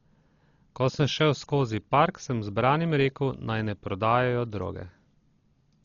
Ko sem šel skozi park, sem zbranim rekel, naj ne prodajajo droge.